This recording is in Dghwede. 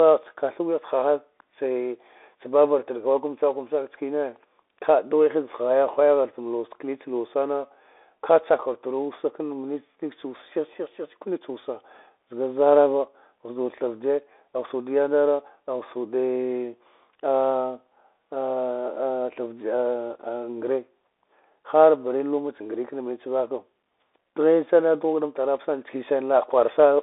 na kathu bwihi haya haya ce ce babra kawa ka njaku njaku, ne ka duhwede, saya gwya hara klece luwa sana, ka chatur wusa mine da wusa shi shi ka ncke ca wusa, zga zarara, thvdza, wusa yandari a wusca wude ngre, har barya luma ci ngre mine cavka, dihine, dughaka da tazaba nckene sana laba, kur